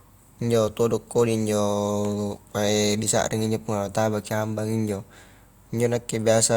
injo todo kodi injo disaring punna natabaki hambang injo, injo nakke biasa